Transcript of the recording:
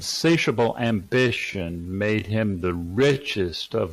insatiable ambition made him the richest of